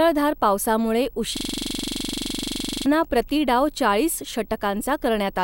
मुसळधार पावसामुळे उशीर सामना प्रति डाव चाळीस षटकांचा करण्यात